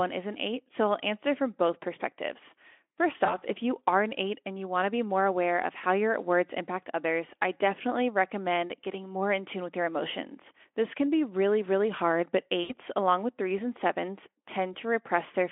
one is an eight, so I'll answer from both perspectives. First off, if you are an eight and you want to be more aware of how your words impact others, I definitely recommend getting more in tune with your emotions. This can be really, really hard, but eights, along with threes and sevens, tend to repress their